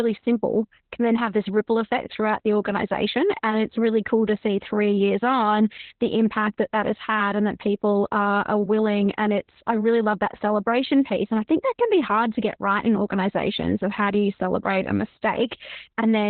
really simple can then have this ripple effect throughout the organization and it's really cool to see three years on the impact that that has had and that people are, are willing and it's i really love that celebration piece and i think that can be hard to get right in organizations of how do you celebrate a mistake and